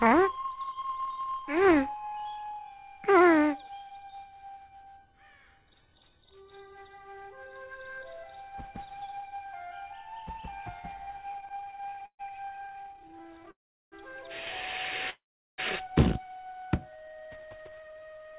あ